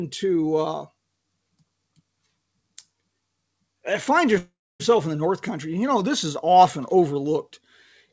to uh, uh, find yourself in the North Country. You know, this is often overlooked,